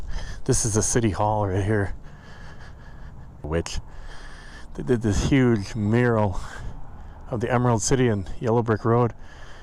This is the city hall right here, which they did this huge mural of the Emerald City and Yellow Brick Road.